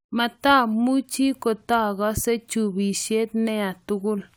matamuchi kotaagase chubisye niee tugul